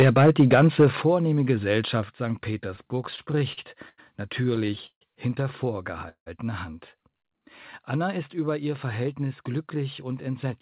der bald die ganze vornehme Gesellschaft St. Petersburgs spricht, natürlich hinter vorgehaltener Hand. Anna ist über ihr Verhältnis glücklich und entsetzt,